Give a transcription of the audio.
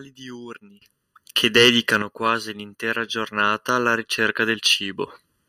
diurni, che dedicano quasi l'intera giornata alla ricerca del cibo.